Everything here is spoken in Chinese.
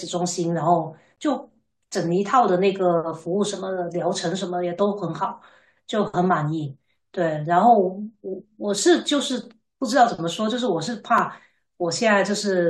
中心，然后就整一套的那个服务什么的疗程什么也都很好，就很满意。对，然后我我是就是不知道怎么说，就是我是怕。我现在就是，